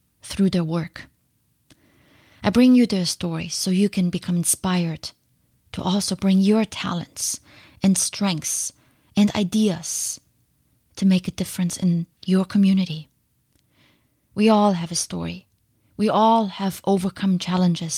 through their work. I bring you their stories so you can become inspired to also bring your talents and strengths and ideas to make a difference in your community. We all have a story. We all have overcome challenges